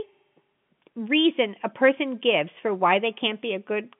reason a person gives for why they can't be a good